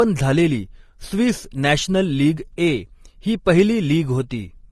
झालेली Swiss National League A, ही पहिली लीग होती.